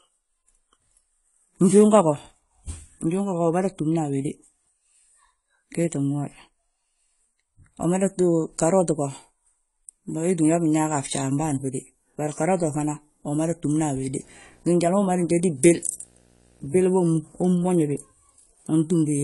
njuunga go, njuunga go umada túmna a wéde gii tti wooyi. Umada tu, ggarot go, mboŋ ii ttúur nyali ma binyaagi a fjaa bâan fo, bari ggarot go fana umada gtúmna a wéde. Njali ma umadan jódi bwil, bwili bommu, unmoñi bi, untúmbi,